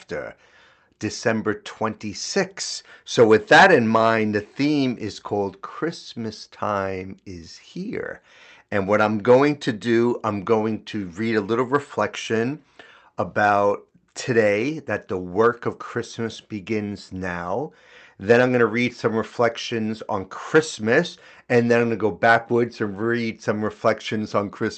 after December 26. So, with that in mind, the theme is called Christmas Time is Here. And what I'm going to do, I'm going to read a little reflection about today that the work of Christmas begins now. Then I'm going to read some reflections on Christmas. And then I'm going to go backwards and read some reflections on Christmas